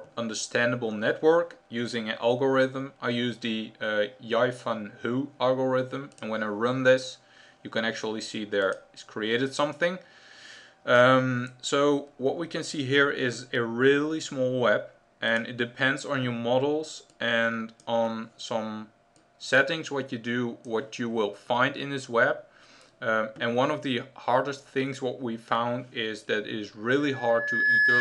understandable network using an algorithm. I use the uh, Yifan Hu algorithm and when I run this you can actually see there is created something. Um, so what we can see here is a really small web and it depends on your models and on some settings what you do what you will find in this web um, and one of the hardest things what we found is that it is really hard to interpret